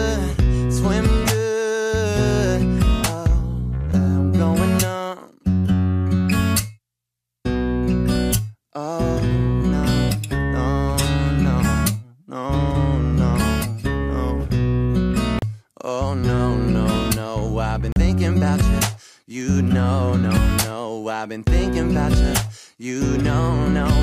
thinking about you. You know, no, no, I've been thinking about you. You know, no,